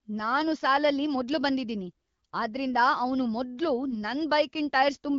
ನಾನು ಸಾಲಲ್ಲಿ ಮೊದ್ಲು ಬಂದಿದೀನಿ, ಆದ್ರಿಂದ ಅವ್ನು ಮೊದ್ಲು ನನ್ ಬೈಕಿನ್ ಟೈರ್ಸ್‌